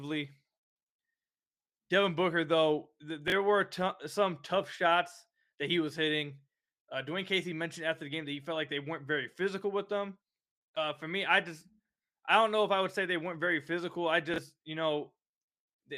Devin Booker, though, th- there were t- some tough shots that he was hitting. Uh, Dwane Casey mentioned after the game that he felt like they weren't very physical with them uh, for me, I just I don't know if I would say they weren't very physical. I just you know they,